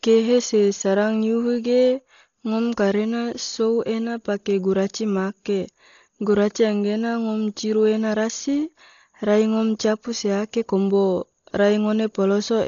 kehe se sarang yuhi ge ngom karena sou ena pake guraci ma ake, guraci angena ngom ciru ena rasi, rai ngom capu se ake kombo, rai ngone poloso